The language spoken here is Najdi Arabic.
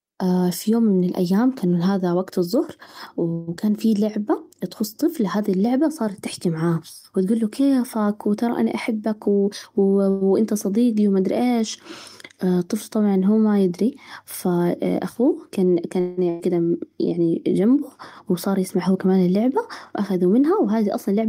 في يوم من الأيام، كان هذا وجت الظهر وكان في لعبة تخص طفل، هذه اللعبة صارت تحكي معاه وتجول له: كيفك؟ وترى أنا أحبك وو و أنت صديجي وما أدري إيش، الطفل طبعًا هو ما يدري، فأخوه كان كان يعدي كده يعني جمبه وصار يسمع هو كمان اللعبة وأخذوا منها، وهذه أصلاً لعبة